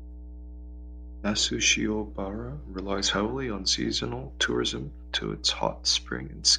Nasushiobara relies heavily on seasonal tourism to its hot spring and